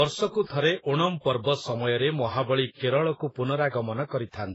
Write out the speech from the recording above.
ବର୍ଷକୁ ଥରେ ଓଣମ୍ ପର୍ବ ସମୟରେ ମହାବଳୀ କେରଳକୁ ପୁନରାଗମନ କରିଥା'ନ୍ତି